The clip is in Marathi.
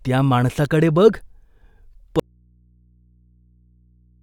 त्या माणसाकडे बघ.